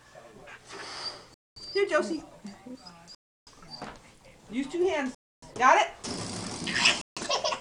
Josie. Use two hands. Got it?